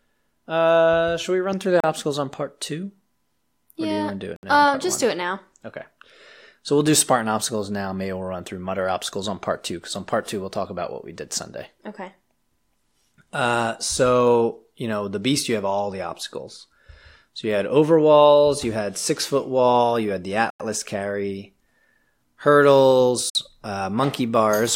Uh, should we run through the obstacles on part two? Or yeah. do you want to do it now? Uh, just one? do it now. Okay. So we'll do Spartan obstacles now. Maybe we'll run through Mudder obstacles on part two because on part two we'll talk about what we did Sunday. Okay. Uh, so you know the beast, you have all the obstacles. So you had over walls, you had six foot wall, you had the Atlas carry, hurdles, uh, monkey bars,